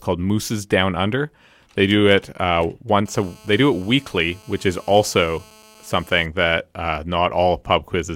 called Moose's Down Under. They do it uh, once a. They do it weekly, which is also something that uh, not all pub quizzes